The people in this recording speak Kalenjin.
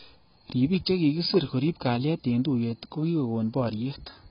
Ripik che kikisir korip kalyet eng tuiyet kokikon boriet